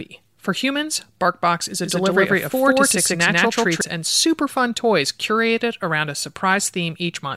For humans, Barkbox is a delivery of four to six natural treats and super fun toys curated around a surprise theme each month.